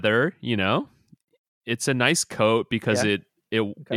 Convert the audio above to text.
weather, you know. It's a nice coat because yeah. it it okay.